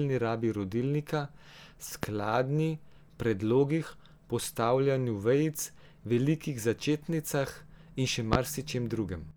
rabi rodilnika, skladnji, predlogih, postavljanju vejic, velikih začetnicah in še marsičem drugem.